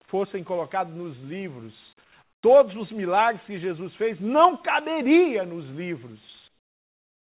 fossem colocados nos livros, todos os milagres que Jesus fez não caberia nos livros.